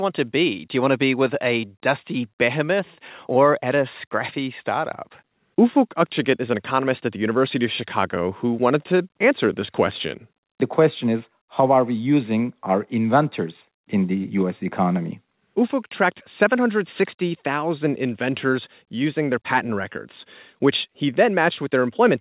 want to be? Do you want to be with a dusty behemoth or at a scrappy startup? Ufuk Akcigit is an economist at the University of Chicago who wanted to answer this question. The question is how are we using our inventors? in the US economy. Ufuk tracked 760,000 inventors using their patent records, which he then matched with their employment